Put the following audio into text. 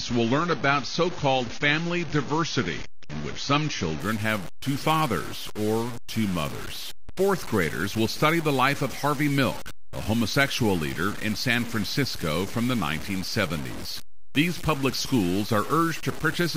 will learn about so called family diversity, in which some children have two fathers or two mothers. Fourth graders will study the life of Harvey Milk, a homosexual leader in San Francisco from the 1970s. These public schools are urged to participate